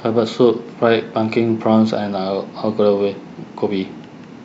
Herbal Soup Fried Pumpkin Prawns and Gobi